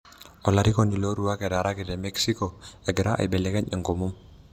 Olarikoni loo laruok etaraki te Mexico egira aibelekeny enkomom.